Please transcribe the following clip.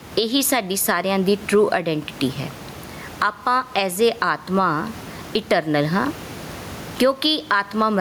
ਇਹੀ ਸਾਡੀ ਸਾਰਿਆਂ ਦੀ ਟਰੂ ਆਇਡੈਂਟੀਟੀ ਹੈ ਆਪਾਂ ਐਜ਼ ਏ ਆਤਮਾ ਇਟਰਨਲ ਹਾਂ ਕਿਉਂਕਿ ਆਤਮਾ